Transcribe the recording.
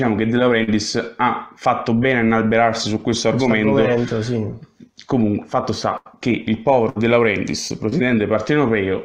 diciamo che De Laurentiis ha fatto bene a inalberarsi su questo argomento. argomento sì. Comunque, fatto sta che il povero De Laurentiis, presidente del Partito Europeo,